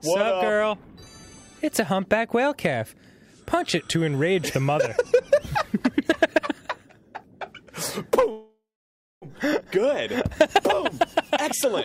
What Sup, up? girl? It's a humpback whale calf. Punch it to enrage the mother. Boom. Good. Boom. Excellent.